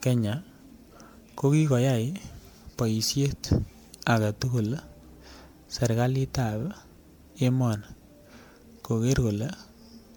Kenya ko kikoyai boishet agetugul serikalit ap emoni koker kole